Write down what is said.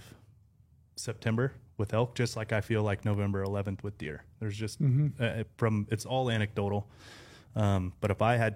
September with elk, just like I feel like November 11th with deer. There's just mm-hmm. uh, from it's all anecdotal. Um, but if I had